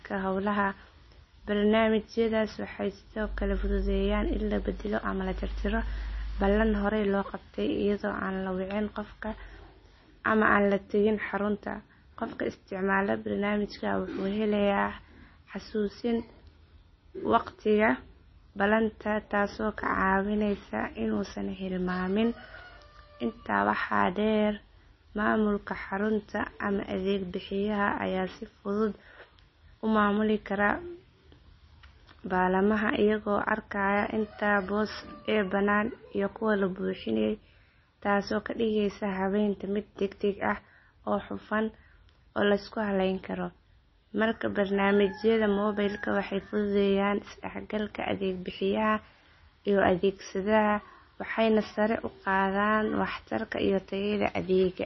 howlaha. Barnaamijyadaas waxay sidoo kale fududeeyaan in la beddelo ama la tirtirro ballan horey loo qabtay iyadoo aan la wicin qof kale ama aan la tagin xarunta. Qofka isticmaala barnaamijka wuxuu helayaa xasuusin wakhtiga ballanta taasoo ka caawinaysa inuusan hilmaamin. Intaa waxaa dheer, maamulka xarunta ama adeeg bixiyaha ayaa si fudud u maamuli kara ballamaha iyagoo arkaya inta boos ee bannaan iyo kuwa la buuxiyey taasoo ka dhigaysa habaynta mid deg deg ah hufan oo la isku halayn karo. Markaa barnaamijyada mobilka waxay fududeeyaan isdhexgalka adeeg bixiyaha iyo adeegsadaha waxayna sare u qaadaan waxtarka iyo tayada adeegga.